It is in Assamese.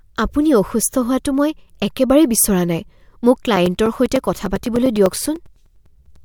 আপুনি অসুস্থ হোৱাটো মই একেবাৰেই বিচৰা নাই। মোক ক্লায়েণ্টৰ সৈতে কথা পাতিবলৈ দিয়কচোন